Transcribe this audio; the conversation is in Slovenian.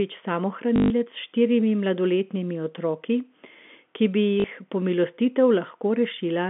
samohranilec s štirimi mladoletnimi otroki, ki bi jih pomilostitev lahko rešila